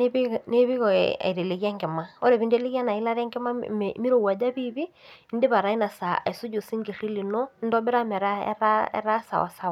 nipik nipik aiteleki enkima ore pinteleki ena ilata enkima mirowuaja piipi indipa taa ina saa aisuja osinkirri lino nintobira metaa etaa etaa sawa sawa